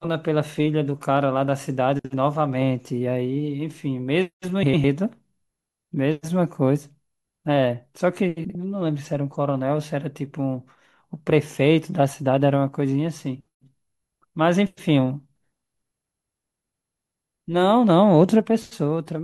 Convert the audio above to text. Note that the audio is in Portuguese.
pela filha do cara lá da cidade novamente, e aí, enfim, mesmo enredo, mesma coisa. É, só que não lembro se era um coronel, ou se era tipo um, o prefeito da cidade, era uma coisinha assim. Mas enfim, um- não, não, outra pessoa, outra